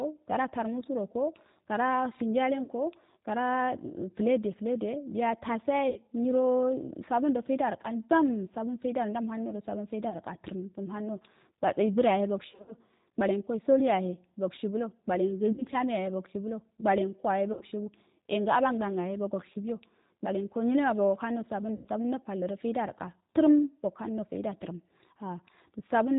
jeidaro gara tasati yenko gara tar musu ro ko gara jinroulen ko gara fleede flede biya tasauye nyiro sabundo jeidoye okalmbam sabun jeidaro ndamhamdo sabun jeidaroka tərɛm ndami hando ngwatseyi gure yahe bogs hibulo gywalenko solo yahe boshibulo gwalen linshane yahe bog shubulo gwalanko sotə yahe bogshibulo gwalen abondan yahe bogo shibuyo gwalanko nynee abohando sabundo babu. n wo paldo zidarako tarem boghando jeida tərəma sabum